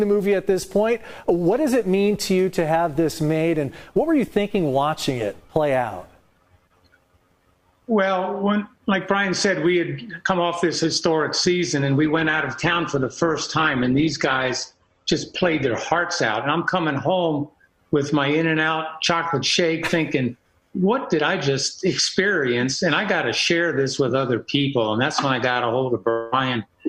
the movie at this point. What does it mean to you to have this made, and what were you thinking watching it play out? Well, when, like Brian said, we had come off this historic season and we went out of town for the first time, and these guys just played their hearts out. And I'm coming home with my In and Out chocolate shake thinking, what did I just experience? And I got to share this with other people. And that's when I got a hold of Brian.